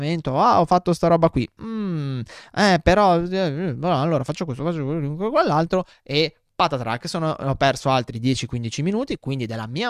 allenamento. Ah, ho fatto sta roba qui. Mm, eh, però eh, eh allora faccio questo, faccio quell'altro e patatrack, sono, ho perso altri 10-15 minuti, quindi della mia